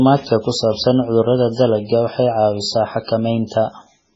macluumaadka ku saabsan cudurrada dalagga waxay caawisaa xakamaynta.